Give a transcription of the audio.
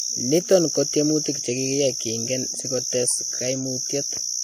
Niton ko tyemuutik chekakiyai kiingen sikotees kaimutyet .